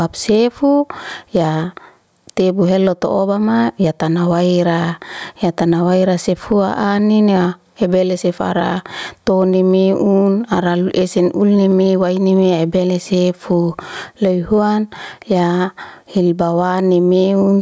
sefu ya tebu heloy tu obama ya tana waira ya tana waira sef hua ya anini ebele si fara toni meun ara lul esen ulni meu wa'inime ebele sefiu loy huan ya hil bawani meun